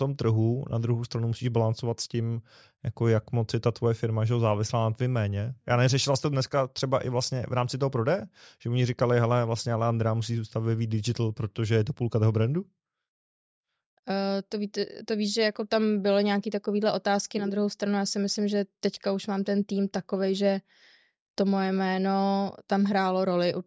tom trhu, na druhou stranu musíš balancovat s tím, jako jak moc je ta tvoje firma že závislá na tvým méně. Já neřešila jste to dneska třeba i vlastně v rámci toho prodeje, že mi říkali, hele, vlastně ale musí zůstat ve V-Digital, protože je to půlka toho brandu? Eh, to, ví, to víš, že jako tam byly nějaké takovéhle otázky. Na druhou stranu já si myslím, že teďka už mám ten tým takovej, že to moje jméno tam hrálo roli